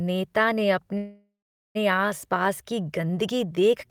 नेता ने अपने आस पास की गंदगी देखकर